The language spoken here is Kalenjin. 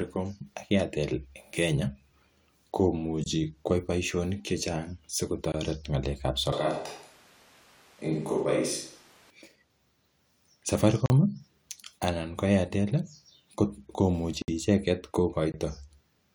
Safaricom ak Airtel en Kenya komuchi koyai boisionik che chang sikotoret ng'alekan sokat kobois. Safaricom anan ko Airtel komuchi icheget kogoitoi